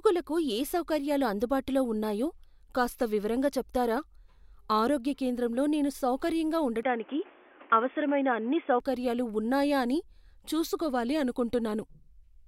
రోగులకు ఏ సౌకర్యాలు అందుబాటులో ఉన్నాయో కాస్త వివరంగా చెప్తారా? ఆరోగ్య కేంద్రంలో నేను సౌకర్యంగా ఉండటానికి అవసరమైన అన్ని సౌకర్యాలు ఉన్నాయా అని చూసుకోవాలి అనుకుంటున్నాను.